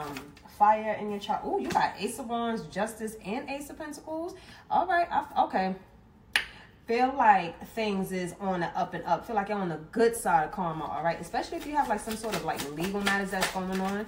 um fire in your chart. Oh, you got Ace of Wands, Justice, and Ace of Pentacles. All right. I, okay feel like things is on the up and up. Feel like you're on the good side of karma, all right? Especially if you have like some sort of like legal matters that's going on.